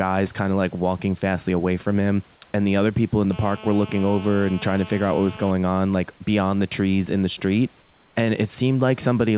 guys kind of like walking fastly away from him and the other people in the park were looking over and trying to figure out what was going on, like beyond the trees in the street. And it seemed like somebody